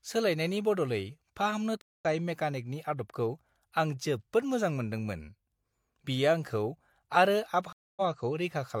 सोलायनायनि बदलै फाहामनो थाखाय मेकानिकनि आदबखौ आं जोबोद मोजां मोनदोंमोन। बियो आंखौ आरो आबहावाखौ रैखा